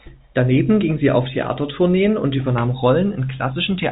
Daneben ging sie auf Theatertourneen und übernahm Rollen in klassischen